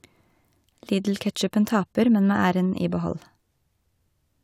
Lidl-ketchupen taper, men med æren i behold.